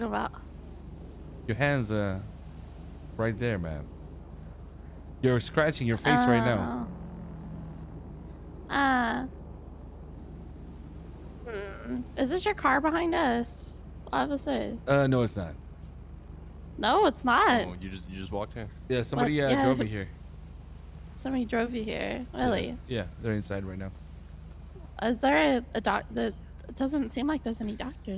about? Your hands are right there, ma'am. You're scratching your face right now. Oh. Uh. Is this your car behind us? Opposite. Uh, no, it's not. No, it's not. Oh, you just you just walked in. Yeah, somebody uh, yeah. drove me here. Somebody drove you here, really? Yeah, yeah they're inside right now. Is there a, a doc? it doesn't seem like there's any doctors